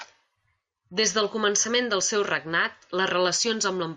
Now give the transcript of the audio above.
Des del començament del seu regnant les relacions amb